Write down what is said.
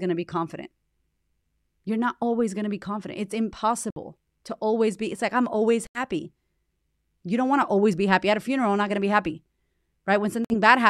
going to be confident. You're not always going to be confident. It's impossible to always be. It's like, I'm always happy. You don't want to always be happy. At a funeral, I'm not going to be happy, right? When something bad